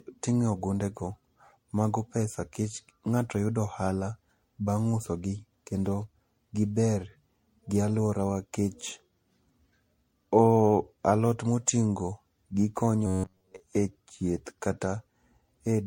e ogundego, mago pesa nikech ng'ato yudo ohala bang' usogi, kendo giber gi alworawa nikech alot moting' go ,gikonyo e chieth kata e